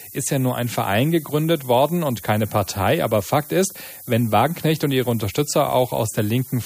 ist ja nur ein Verein gegründet worden und keine Partei. Aber Fakt ist, wenn Wagenknecht und ihre Unterstützer auch aus der linken